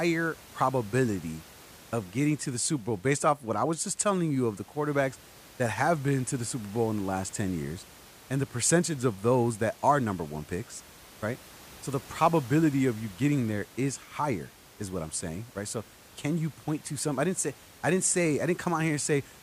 higher probability of getting to the Super Bowl based off what I was just telling you of the quarterbacks that have been to the Super Bowl in the last 10 years and the percentage of those that are number one picks, right? So the probability of you getting there is higher, is what I'm saying, right? So can you point to some? I didn't say, I didn't say, I didn't come out here and say